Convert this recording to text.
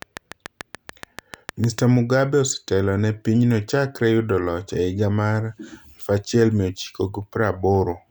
Mr Mugabe osetelo ne pinyno chakre yudo loch e higa mar 1980.